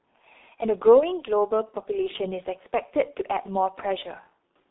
and a growing global population is expected to add more pressure